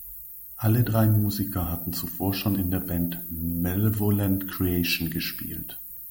Alle drei Musiker hatten zuvor schon in der Band „Malevolent Creation“ gespielt.